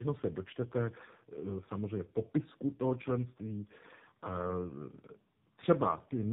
se dočtete samozřejmě v popisku toho členství. Třeba ty